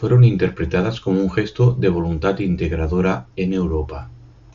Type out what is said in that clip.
fueron interpretadas como un gesto de voluntad integradora en Europa.